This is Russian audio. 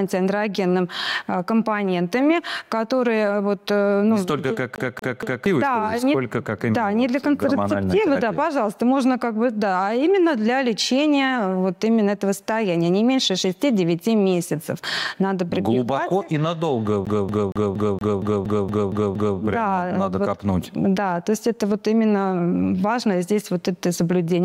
антиандрогенным а, компонентами, которые э, вот... Ну, не столько как контрацептивы, да, что, не, как именно Да, не для контрацептивы, да, пожалуйста, можно как бы, да, а именно для лечения вот именно этого состояния, не меньше 6-9 месяцев. Надо препараты. Глубоко и надолго прям да, надо вот, копнуть. Да, то есть это вот именно важно здесь вот это соблюдение.